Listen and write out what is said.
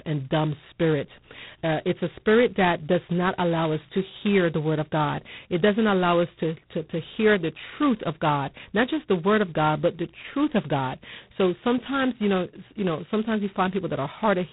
and dumb spirit. Uh, it's a spirit that does not allow us to hear the word of God. It doesn't allow us to, to, to hear the truth of God, not just the word of God, but the truth of God. So sometimes, you know, you know, sometimes you find people that are hard of